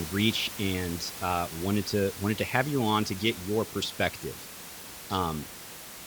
and reach, and uh, wanted to wanted to have you on to get your perspective. Um,